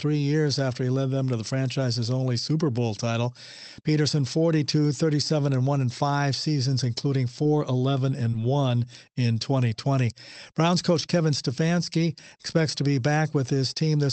three years after he led them to the franchise's only Super Bowl title. Pederson 42, 37, and 1. 1 5 seasons, including 4 11 and 1 in 2020. Browns coach Kevin Stefanski expects to be back with his team this